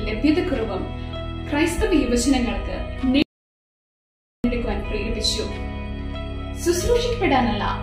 ലഭ്യതക്കുറവും ക്രൈസ്തവ യുവജനങ്ങൾക്ക് തിരഞ്ഞെടുക്കുവാൻ പ്രേരിപ്പിച്ചു ശുശ്രൂഷിക്കപ്പെടാനല്ല